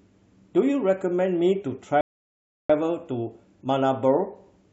do you recommend me to travel to Malabo